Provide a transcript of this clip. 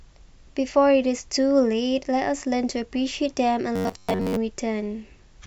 before it is too late let us learn to appreciate them and love them in return